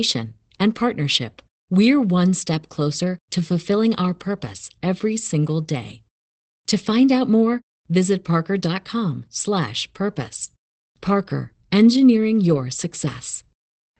and partnership, we're one step closer to fulfilling our purpose every single day. To find out more, visit parker.com/purpose. Parker, engineering your success.